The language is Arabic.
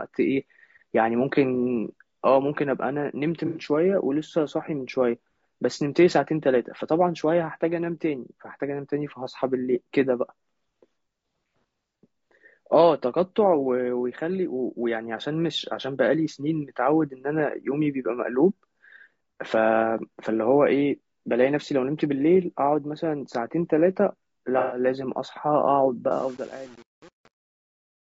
وقت ايه يعني ممكن اه ممكن ابقى انا نمت شويه ولسه صاحي من شويه بس نمت لي ساعتين ثلاثه فطبعا شويه هحتاج انام تاني فهحتاج انام تاني فهصحى بالليل كده بقى اه تقطع و- ويخلي و- ويعني عشان مش عشان بقالي سنين متعود ان انا يومي بيبقى مقلوب ف... فاللي هو ايه بلاقي نفسي لو نمت بالليل اقعد مثلا ساعتين ثلاثة لا لازم اصحى اقعد بقى افضل قاعد للصبح وبعدين انام تاني